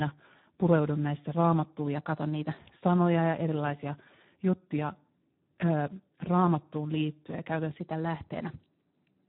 pureudun näissä raamattuun ja katon niitä sanoja ja erilaisia juttuja ö, raamattuun liittyen ja käytän sitä lähteenä.